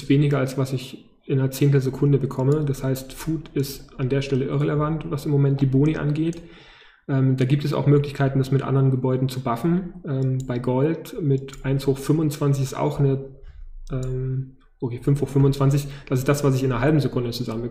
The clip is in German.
weniger als was ich in einer Zehntelsekunde bekomme. Das heißt, Food ist an der Stelle irrelevant, was im Moment die Boni angeht. Ähm, da gibt es auch Möglichkeiten, das mit anderen Gebäuden zu buffen. Ähm, bei Gold mit 1 hoch 25 ist auch eine, ähm, okay, 5 hoch 25, das ist das, was ich in einer halben Sekunde zusammenbekomme.